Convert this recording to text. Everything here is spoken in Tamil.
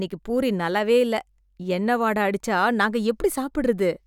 இன்னிக்கு பூரி நல்லாவே இல்ல... எண்ணெய் வாட அடிச்சா நாங்க எப்டி சாப்டறது?